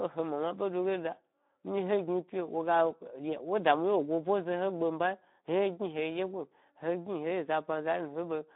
he mama be de ga da nɗye he gni pyi’o woga ɗya-wo damu ɗye wu go e zeho gben bayi haye yni heyi dye goi hegne heyi za ban za nyi nu he ɗe